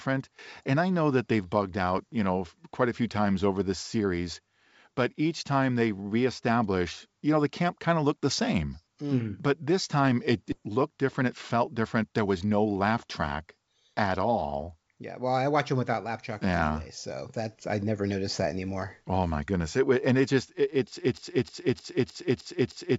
different. And I know that they've bugged out, you know, quite a few times over this series, but each time they reestablish, you know, the camp kind of looked the same. Mm. But this time it it looked different. It felt different. There was no laugh track at all. Yeah, well, I watch them without laugh track yeah. anyway, so that's I never noticed that anymore. Oh my goodness! It and it just it, it's it